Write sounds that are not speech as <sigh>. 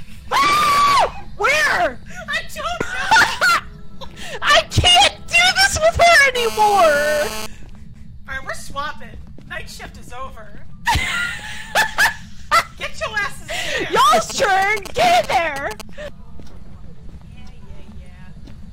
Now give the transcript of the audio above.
over. <laughs> Get your asses in there. Y'all's turn. Get in there.